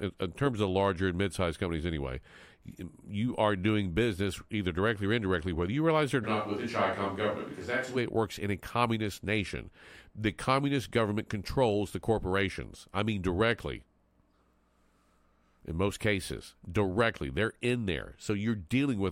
in terms of larger and mid sized companies anyway. You are doing business either directly or indirectly, whether you realize it or not, with the Chicom government, because that's the way it works in a communist nation. The communist government controls the corporations. I mean, directly, in most cases, directly. They're in there. So you're dealing with